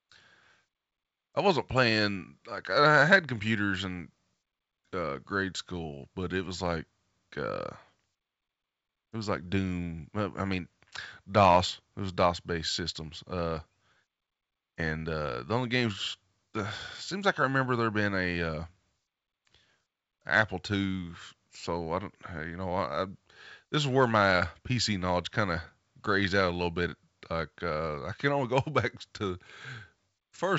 I wasn't playing, like, I had computers in uh, grade school, but it was like, uh, it was like Doom. I mean, DOS. It was DOS based systems. Uh, and uh, the only games, uh, seems like I remember there being a uh, Apple II so I don't, you know, I, I this is where my PC knowledge kind of grays out a little bit. Like uh, I can only go back to first